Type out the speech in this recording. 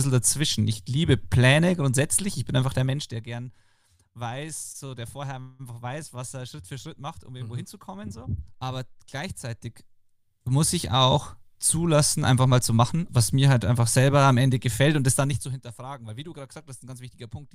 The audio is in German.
bisschen dazwischen. Ich liebe Pläne grundsätzlich. Ich bin einfach der Mensch, der gern weiß, so der vorher einfach weiß, was er Schritt für Schritt macht, um irgendwo mhm. hinzukommen. So. Aber gleichzeitig muss ich auch zulassen, einfach mal zu machen, was mir halt einfach selber am Ende gefällt und das dann nicht zu hinterfragen. Weil wie du gerade gesagt hast, ein ganz wichtiger Punkt,